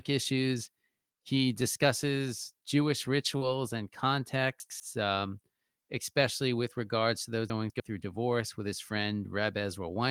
issues, he discusses Jewish rituals and contexts, um, especially with regards to those going through divorce with his friend Reb Ezra